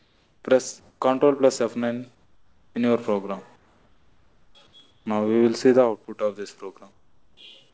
press Ctrl plus F9 in your program. Now we will see the output of this program.